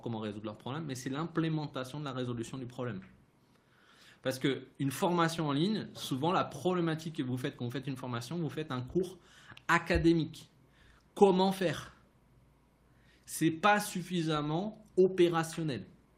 comment résoudre leurs problèmes, mais c'est l'implémentation de la résolution du problème. Parce que une formation en ligne, souvent la problématique que vous faites quand vous faites une formation, vous faites un cours académique. Comment faire C'est pas suffisamment opérationnel.